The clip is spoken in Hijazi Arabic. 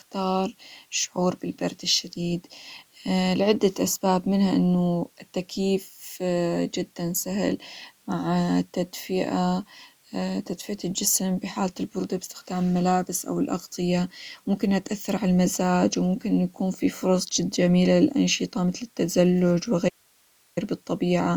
أختار الشعور بالبرد الشديد، لعدة أسباب منها إنه التكييف جدًا سهل، مع -تدفئة- تدفئة الجسم بحالة البرودة باستخدام ملابس، أو الأغطية، ممكن إنها تأثر على المزاج، وممكن إنه يكون فيه فرص جد جميلة للأنشطة مثل: التزلج، وغيرها، بالطبيعة.